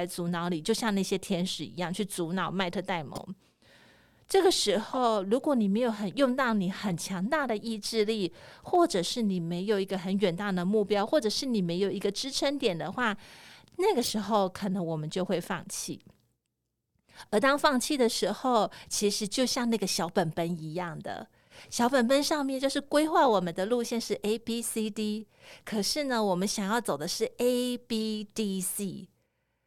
阻挠你，就像那些天使一样去阻挠麦特戴蒙。这个时候，如果你没有很用到你很强大的意志力，或者是你没有一个很远大的目标，或者是你没有一个支撑点的话，那个时候，可能我们就会放弃。而当放弃的时候，其实就像那个小本本一样的小本本上面，就是规划我们的路线是 A B C D，可是呢，我们想要走的是 A B D C，